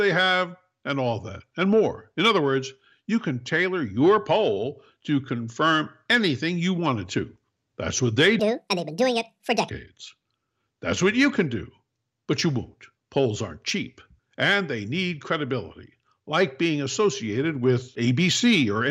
they have, and all that, and more. In other words, you can tailor your poll to confirm anything you wanted to. That's what they do, and they've been doing it for decades. That's what you can do, but you won't. Polls aren't cheap, and they need credibility, like being associated with ABC or